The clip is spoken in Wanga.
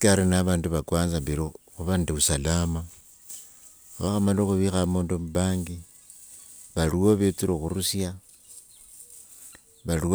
nivo avandu va kwanza veru khuva nende vusalama, khakhamala khuvikha amamomdo mbanga variwo vetsire khurusia valiwo